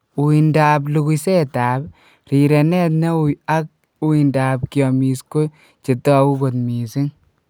Uindap luguisetap, rirenet neui ak uindap kiomis ko chetogu kot missing.